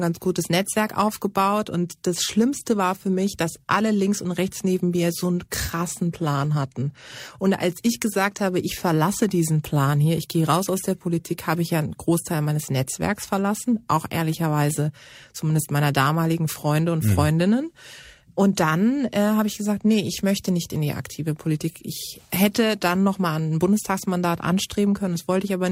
ganz gutes Netzwerk aufgebaut und das Schlimmste war für mich, dass alle links und rechts neben mir so einen krassen Plan hatten. Und als ich gesagt habe, ich verlasse diesen Plan hier, ich gehe raus aus der Politik, habe ich ja einen Großteil meines Netzwerks verlassen, auch ehrlicherweise zumindest meiner damaligen Freunde und mhm. Freundinnen und dann äh, habe ich gesagt, nee, ich möchte nicht in die aktive Politik. Ich hätte dann nochmal ein Bundestagsmandat anstreben können. Das wollte ich aber